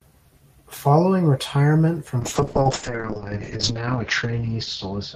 Following retirement from football Farrelly is now a trainee solicitor.